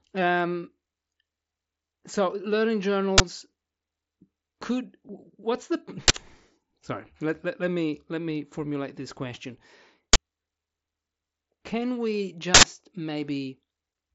Um, so learning journals could what's the sorry let, let, let me let me formulate this question can we just maybe